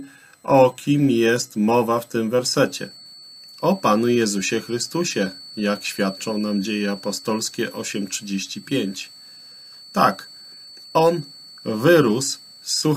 o kim jest mowa w tym wersecie. O Panu Jezusie Chrystusie, jak świadczą nam dzieje apostolskie 8.35. Tak, On wyrósł z suchej